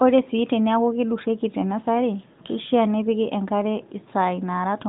Ore sii teniaku kidurrieki te nasari keishaa nipiki enkare isaai naara